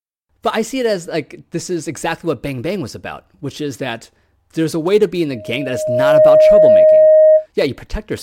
But I see it as like this is exactly what Bang Bang was about, which is that there's a way to be in a gang that is not about troublemaking. Yeah, you protect